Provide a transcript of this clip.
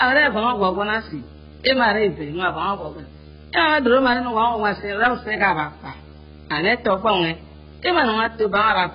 aye ure gwange ogwojure asi eno are uueri no wa gwange oguojue asi enuo aure lore. aye use, abakpa and eto ogb nue ewo aboni ato bange abakpa